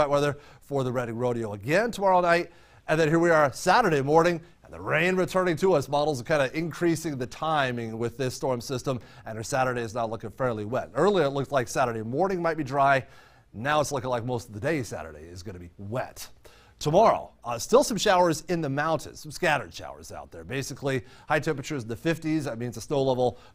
wet weather for the Redding Rodeo again tomorrow night. And then here we are Saturday morning. The rain returning to us, models are kind of increasing the timing with this storm system, and our Saturday is now looking fairly wet. Earlier, it looked like Saturday morning might be dry. Now it's looking like most of the day Saturday is going to be wet. Tomorrow, uh, still some showers in the mountains, some scattered showers out there. Basically, high temperatures in the 50s. That means the snow level